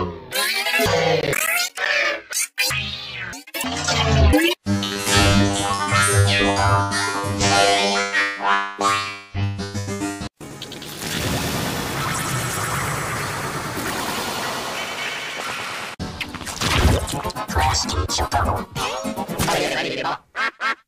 シックショット。